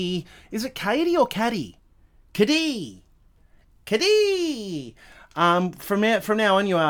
Is it Katie or Caddy? Caddy, Caddy. Um, from now from now on, you are